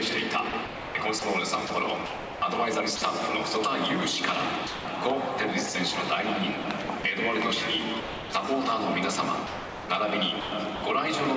していたコンスノーレ札のアドバイザリースタッフの曽田優氏から故ニス選手の代理人エドワルド氏にサポーターの皆様並びにご来場の